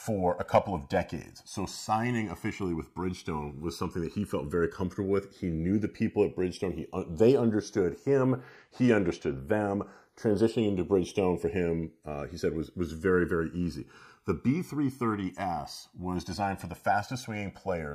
for a couple of decades. So signing officially with Bridgestone was something that he felt very comfortable with. He knew the people at Bridgestone. He they understood him. He understood them transitioning into Bridgestone for him, uh, he said, was, was very, very easy. The B330S was designed for the fastest swinging players,